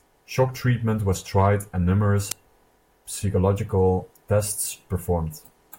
Shock treatment was tried and numerous psychological tests performed.